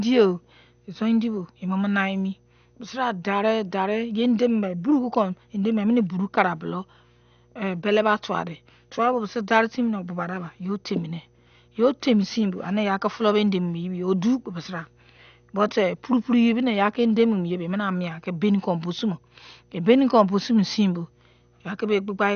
izon-indi bo emo nai emi, abai dariblari biseba dari e buru kon edemu kpo emeni buru mi kon aki bele mai fuwaidei obisi daritimi bubadaiba emeni oteni ne, yin otemi sein bo emeni kon aki fulon bulumai tuwadei bisibraken odui kpo but puru puru yi bebeni ya ki edemuyi bei enieni amiaki beni kon busumoi beru kon busumosin nabai, eba kon aki